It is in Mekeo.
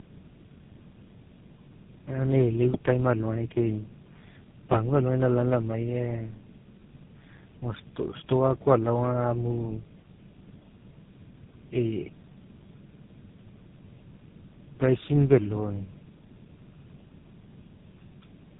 gaina gae lau e'eleu tome alogai kai pagua aloga lala lomai aga mo store koa alao aga ania ei pricing feloi